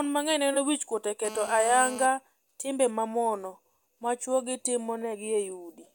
mang’eny neno wichkuot e keto ayanga timbe mamono ma chuogi timonegi ei udi.